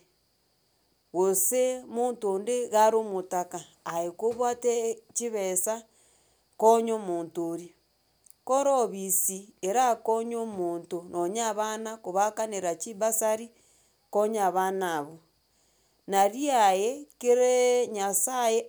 gose monto onde iga are omotaka aye kobwate chibesa konya omonto oria, kore obisi erakonye omonto nonye abana kobaakanera chibursary konya abana abwo nari aye kereee nyasaye